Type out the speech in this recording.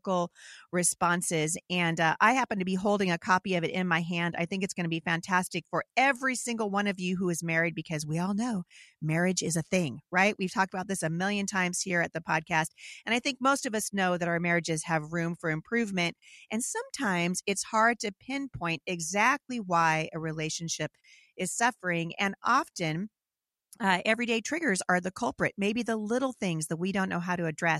responses. And uh, I happen to be holding a copy of it in my hand. I think it's going to be fantastic for every single one of you who is married because we all know marriage is a thing, right? We've talked about this a million times here at the podcast. And I think most of us know that our marriages have room for improvement. And sometimes it's hard to pinpoint exactly why a relationship is suffering. And often, uh, everyday triggers are the culprit. Maybe the little things that we don't know how to address,